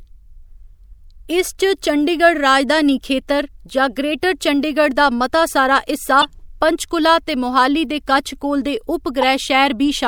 इस च चंडीगढ़ राजधानी खेतर जां ग्रेटर चंडीगढ़ दा मता सारा हिस्सा, पंचकुला ते मोहाली दे कच्छ कोल दे उपग्रह शैह्‌र बी